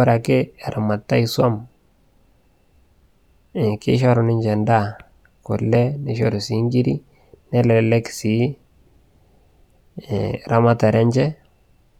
kore ake eramatitai isuam eh keishoru ninche endaa, kole neishoru sii nkiri nelelek sii eeramatare enche